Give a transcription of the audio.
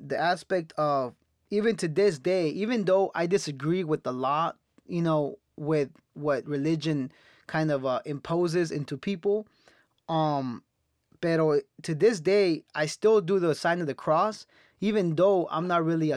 the aspect of even to this day, even though I disagree with a lot, you know, with what religion kind of uh, imposes into people, um, pero to this day, I still do the sign of the cross, even though I'm not really a